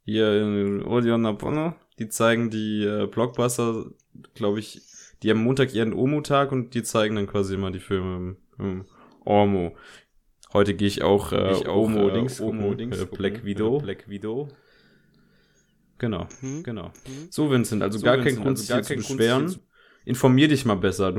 hier in Odeon Napona, die zeigen die äh, Blockbuster, glaube ich, die haben Montag ihren Omo-Tag und die zeigen dann quasi immer die Filme im, im Ormo. Heute gehe ich auch äh, Omo-Dings gucken, äh, Black Widow. Genau. Mhm. So, Vincent, also gar kein Grund, sich hier zu beschweren. Informier dich mal besser, du